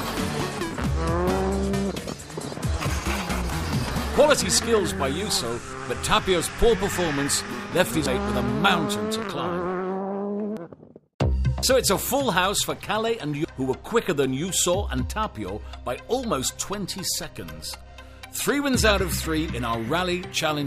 Quality skills by Juuso, but Tapio's poor performance left his teammate with a mountain to climb. So it's a full house for Kalle and Jonne, who were quicker than Juuso and Tapio by almost 20 seconds. Three wins out of three in our Rally Challengers